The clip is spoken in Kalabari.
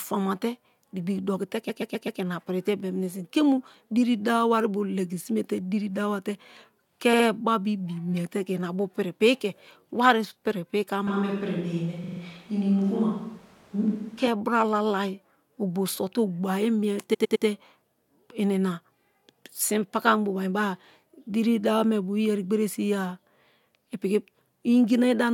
famate igbiki dokite ke inaprite be-eminise ke mu diri dawa wari me bo legi simete diri dawate ke ba bio ibi miete ke ma bu̠ piri, pi̠ki̠ ke̠ wari pi̠ri̠, piki ke amame pi̠ri̠ be̠ yeme i̠ ni̠ ima kuma ke̠ bralalai ōgbō so̠-te̠ ōgbō ayi miete i̠ ina si̠n paka mboba i beba diri dawari me bio iyeri gbere so i̠ ye-a i̠ ingi na ida